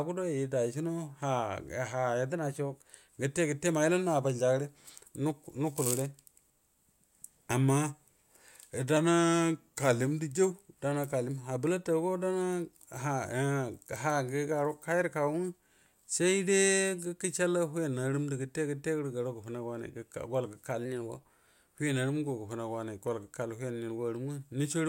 hagudə yai dai ha yadənasho gəte gəte mail abalya gəre nakul gəre amma dana kailəm ndə jau dana kailəm ya bəlafago dana ha ngə gar u kamə kagu nga saide gəshal uwyan arum də gəte gəte muro gol gəkal wiyan arum uga ga gəfanagu nin gəkal hinyan arulu